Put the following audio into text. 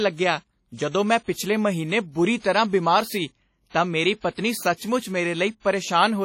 ਲੱਗਿਆ ਜਦੋਂ ਮੈਂ ਪਿਛਲੇ ਮਹੀਨੇ ਬੁਰੀ ਤਰ੍ਹਾਂ ਬਿਮਾਰ ਸੀ ਤਾਂ ਮੇਰੀ ਪਤਨੀ ਸੱਚਮੁੱਚ ਮੇਰੇ ਲਈ ਪਰੇਸ਼ਾਨ